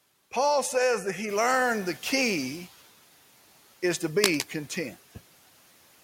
Paul says that he learned the key is to be content.